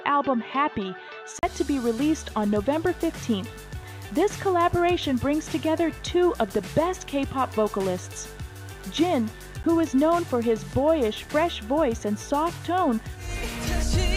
album Happy, set to be released on November 15th. This collaboration brings together two of the best K pop vocalists. Jin, who is known for his boyish, fresh voice and soft tone,